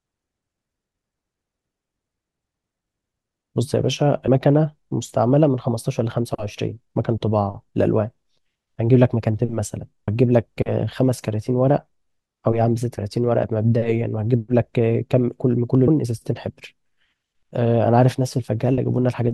بص يا باشا المكنة مستعملة من 15 ل 25 مكنة الطباعة الألوان هنجيب لك مكانتين مثلا وهتجيب لك آه، خمس كراتين ورق أو يا عم ست كراتين ورق مبدئيا وهتجيب لك آه، كم كل كل لون إزازتين حبر آه، أنا عارف ناس في الفجالة يجيبوا لنا الحاجات